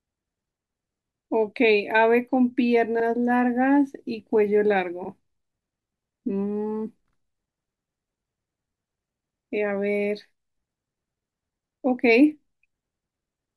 Ok, ave con piernas largas y cuello largo. Mm, eh, a ver, ok, ¿es